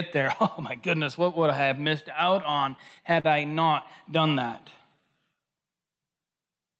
there, oh my goodness, what would I have missed out on had I not done that?